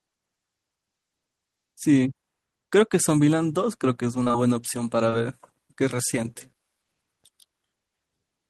Sí, creo que Zombieland 2 creo que es una buena opción para ver, que es reciente.